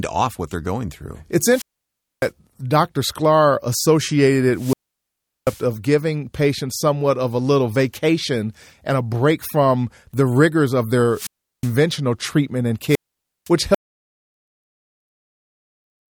off what they're going through. It's Dr. Sklar associated it of giving patients somewhat of a little vacation and a break from the rigors of their, conventional treatment and which helps kind